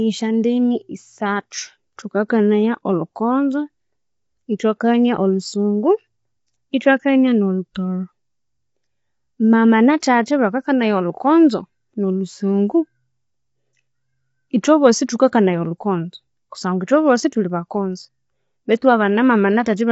esyo ndimi isathu, thukakanaya olhukonzo, ithwakania olhusungu, no lhuthoro, mama na thatha bakakanaya olhukonzo no lhusungu, Ithwabosi thukakanaya olhukonzo kusangwa ithwabosi thulhibakonzo bethu iwabana ma bana thatha